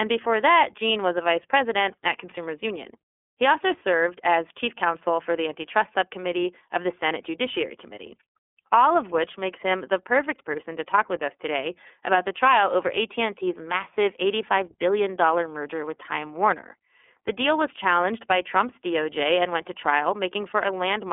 and before that, Gene was a vice president at Consumers Union. He also served as chief counsel for the antitrust subcommittee of the Senate Judiciary Committee. All of which makes him the perfect person to talk with us today about the trial over AT&T's massive $85 billion merger with Time Warner. The deal was challenged by Trump's DOJ and went to trial, making for a landmark